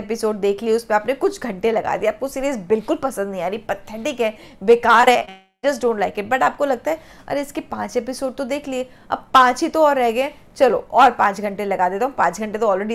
episode देख लिए उस पर आपने कुछ घंटे लगा दिए आपको सीरीज़ बिल्कुल पसंद नहीं आ रही पथेटिक है बेकार है just don't like it but आपको लगता है अरे इसके पाँच एपिसोड तो देख लिए अब पाँच ही तो और रह गए चलो और पाँच घंटे लगा देता हूँ पाँच घंटे तो ऑलरेडी